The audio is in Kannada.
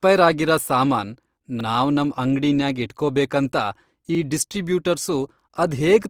ಆಗಿರ ಸಾಮಾನ್ ನಾವ್ ನಮ್ ಅಂಗ್ಡಿನ್ಯಾಗ್ ಇಟ್ಕೋಬೇಕಂತ ಈ ಡಿಸ್ಟ್ರಿಬ್ಯೂಟರ್ಸು ಅದ್ಹೇಗನ